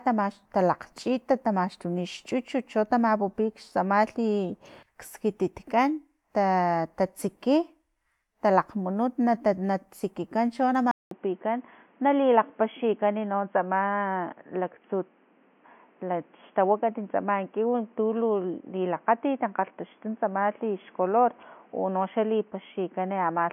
tamax talakchit ta tamaxtuni xchuchut cho tamapupi xtsamalhi xskititkan ta tatsiki talakgmunu ta na tsikikan cho na mapupikan nalilakgpaxikan tsama laktsu lak xtawakati tsama kiw tu tulu lilakgatit kgalhtaxtu tsamalhi xcolor uno xa lipaxikani ama